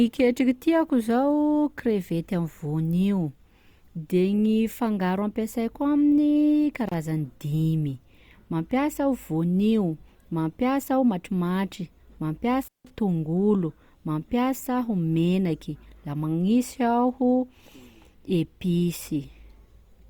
ketriky tiako zao: krevety amin'ny voanio, de gny fangaro ampiasaiko aminy karazany dimy: mampiasa aho voanio, mampiasa aho matromatry, mampiasa tongolo, mampiasa aho menaky, lah magnisy aho episy.